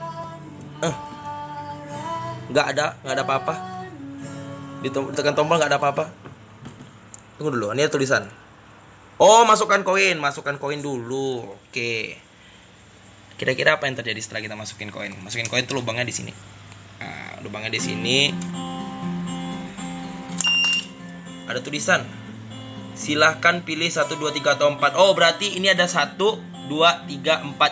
Eh, nggak ada, nggak ada apa-apa. Ditekan tombol nggak ada apa-apa. Tunggu dulu, ini ada tulisan Oh, masukkan koin, masukkan koin dulu. Oke. Kira-kira apa yang terjadi setelah kita masukin koin? Masukin koin tuh lubangnya di sini. Nah, lubangnya di sini. Ada tulisan. Silahkan pilih 1 2 3 atau 4. Oh, berarti ini ada 1 2 3 4.